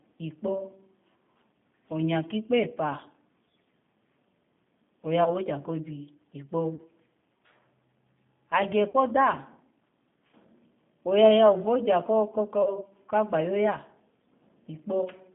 ikpo onya kikpa epo oya wogya kobi kpo agya koda oya yawo va gya ko ko kagboyaya ikpo